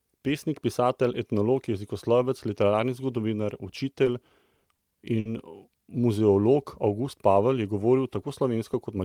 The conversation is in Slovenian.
Pesnik, pisatelj, etnolog, jezikoslovec, literarni zgodovinar, učitelj in muzeolog Avgust Pavel je govoril tako slovensko kot